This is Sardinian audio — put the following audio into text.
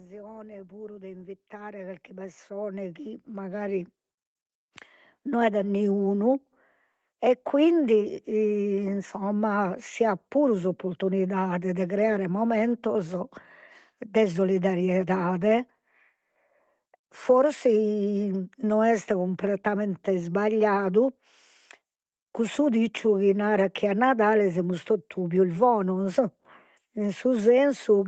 s'occasione puru de invitare carchi pessona chi mancari no at a niunu e quindi insomma, si at puru s'opportunidade de creare momentos de solidariedade, forsis no est cumpletamente isbagliadu, cussu diciu chi narat chi a Nadale semus totu pius bonos in su sensu